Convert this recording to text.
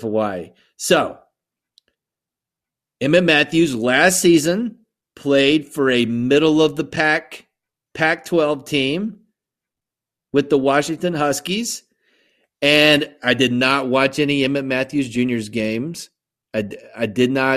Hawaii. So Emmett Matthews last season played for a middle of the pack Pac 12 team with the Washington Huskies. And I did not watch any Emmett Matthews Jr.'s games. I, I did not